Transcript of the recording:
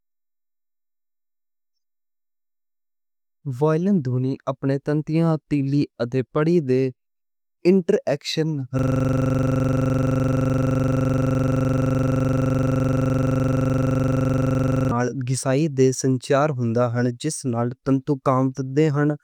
وائلن دھُنی اپنے تنتواں تے تیلی دے آپسی انٹرایکشن دوارہ نال گساؤ دا سنچار ہوندا ہن جس نال تنتری کمپن ہوندے ہن۔